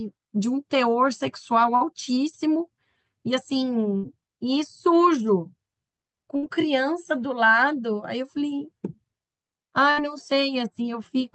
de um teor sexual altíssimo e assim, e sujo com criança do lado. Aí eu falei, ai, não sei, assim, eu